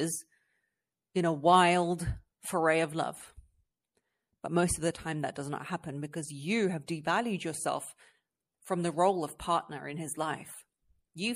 in a wild foray of love. But most of the time, that does not happen because you have devalued yourself from the role of partner in his life. You've